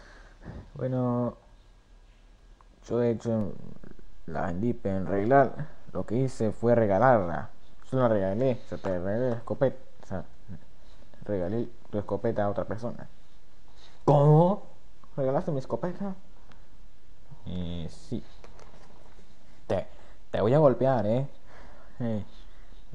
Bueno, yo he hecho la vendí, en regalar. lo que hice fue regalarla se lo regalé, se te regalé la escopeta, o sea, regalé tu escopeta a otra persona. ¿Cómo? ¿Regalaste mi escopeta? Eh, sí. Te, te voy a golpear, ¿eh? eh.